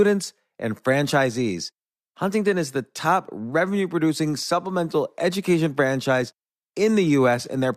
and franchisees. Huntington is the top revenue producing supplemental education franchise in the U.S., and their